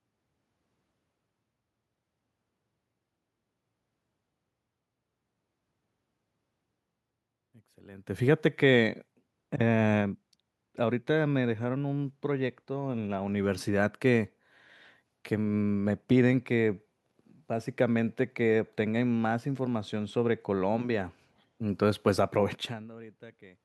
Excelente. Fíjate que eh, ahorita me dejaron un proyecto en la universidad que, que me piden que básicamente que obtengan más información sobre Colombia. Entonces, pues aprovechando ahorita que,